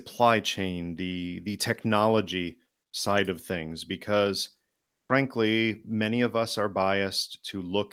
supply chain, the the technology side of things, because frankly, many of us are biased to look